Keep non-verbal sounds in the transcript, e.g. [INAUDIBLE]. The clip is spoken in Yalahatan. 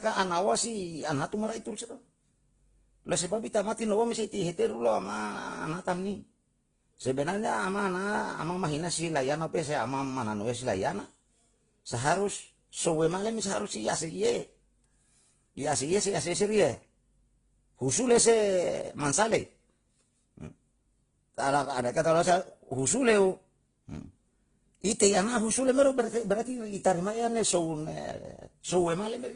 anawasi anhatu maraitusa [HESITATION] lou sebab i tamati nowam sei hitiheru lou ama nata ni. Sebenarnya ama ana ama mahinae si hi lai hayana pe se ama mana nouesi layana, saharus sou waemale me saharus hiya seiye. Hiya seiye sei ase eseriye husu le se mansale [HESITATION] kalau ada lousa husule [UNINTELLIGIBLE] [HESITATION] ite anai husule me berarti i tarima yane sou ne sou waemale me